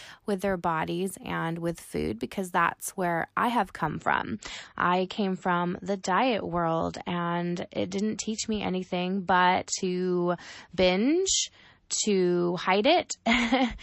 with their bodies and with food because that's where I have come from. I came from the diet world and it didn't teach me anything but to binge to hide it,